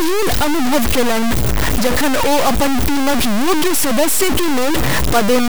अनुभव केलनि जखन ओ अपन टीम क योग्य सदस्य के लेल पदोन्नति